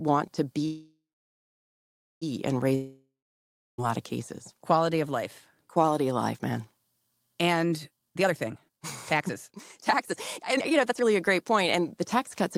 want to be and raise lot of cases. Quality of life. Quality of life, man. And the other thing taxes. taxes. And, you know, that's really a great point. And the tax cuts of